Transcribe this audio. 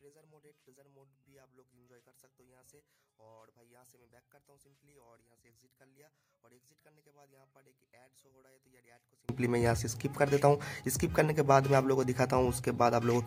treasure mode है treasure mode भी आप लोग इन्जॉय कर सकते हो यहाँ से और भाई यहाँ से मैं बैक करता हूँ सिंपली और यहाँ से एग्जिट कर लिया और एक एग्जिट करने के बाद यहाँ पर एक ऐड शो हो रहा है तो यार ऐड को सिंपली मैं यहाँ से स्किप कर देता हूँ स्किप करने के बाद मैं आप लोगों को दिखाता हूँ उसके बाद आप लोगों को